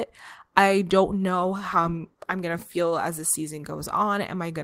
I don't know how I'm going to feel as the season goes on. Am I going